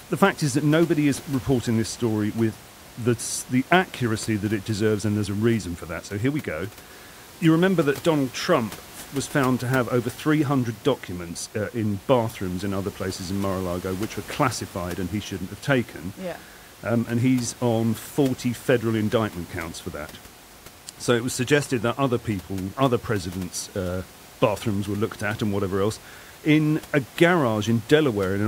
the fact is that nobody is reporting this story with the, the accuracy that it deserves, and there's a reason for that. So here we go. You remember that Donald Trump was found to have over 300 documents uh, in bathrooms in other places in Mar a Lago, which were classified and he shouldn't have taken. Yeah. Um, and he's on 40 federal indictment counts for that. So it was suggested that other people, other presidents, uh, bathrooms were looked at and whatever else. In a garage in Delaware, in an